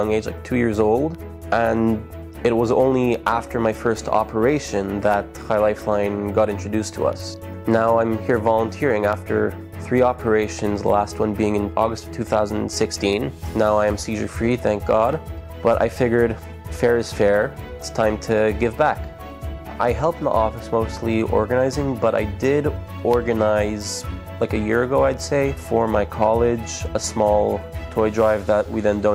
young age, like two years old, and it was only after my first operation that Chai Lifeline got introduced to us. Now I'm here volunteering after three operations, the last one being in August of 2016. Now I am seizure free, thank God, but I figured fair is fair, it's time to give back. I help in the office mostly organizing, but I did organize like a year ago, I'd say, for my college, a small toy drive that we then